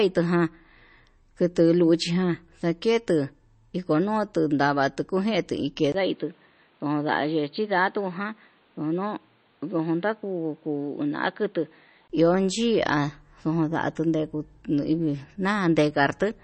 tuján kutu luchiján ndaketu inkondoto ndava'a naketuje nikendai, tuu ondai chi chindatu ján ono ndontaku kuu nakutu, ion chi'a ndaku neko nii kimi ndan ndekartuu.